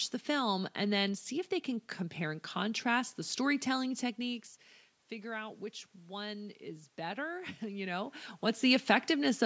the film and then see if they can compare and contrast the storytelling techniques, figure out which one is better, you know? What's the effectiveness